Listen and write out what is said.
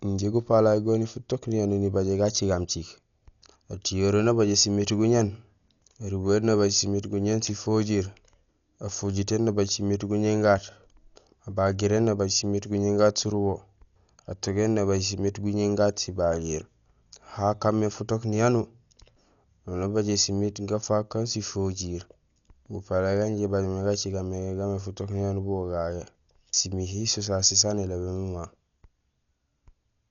Injé gapalay goni futook niyanuur gacigaam ciik: atiyoree nabajé simiit guñéén, arubahéén nabaaj simiit guñéén sifijiir, afojitéén nabaaj simiit guñéén gaat, abagiréén nabaaj simiit guñéén gaat surubo, atogéén nabaaj simiit guñéén gaat sibagiir, ha kaamé futook niyanuur, ho nabajé simiit gafaak aan sifojiir. Gupalay ganjé ibaymé gacigay mé gaamé futook niyanuur bogo gagé, simihiil so sasé saan ilobé mama